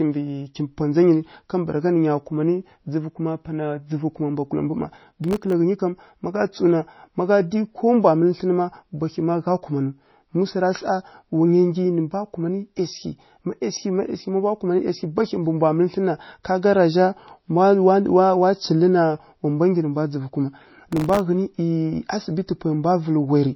kimbǝ pwa ndza nyi rǝ kambǝragha nǝ nya kumanǝ dzǝvu kuma pana dzǝvu kuma bwagula mbu mma. Don ma kǝla ghǝnyi kam ma gha tsǝw na dǝi ko mbwa mǝlǝ thlǝn má bwahyi mmagha kumanǝw ma swara sa wa nya nggyi nǝ mbwa kumanǝ ˈyashighǝ ma ˈyashighǝ ma ˈyashighǝ ma gha kumanǝ ˈyashighǝ bwahyi kimbǝ mbwa mǝlǝ thlǝn na ka ga ra zha ma wa wa cilǝ na wa mbwa nggyi nǝ mbwa dzǝvu kuma nǝ mbwa ghǝn asibiti pwai mbwa vǝlǝ ghwai rǝ.